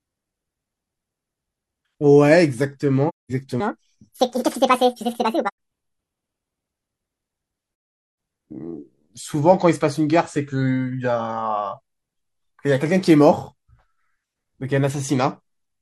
Ouais, exactement, exactement. C'est qu'est-ce qui s'est passé? Tu sais ce qui s'est passé ou pas? Euh, Souvent, quand il se passe une guerre, c'est qu'il y a, il y a quelqu'un qui est mort, donc il y a un assassinat.